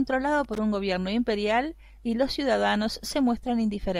controlado por un gobierno imperial y los ciudadanos se muestran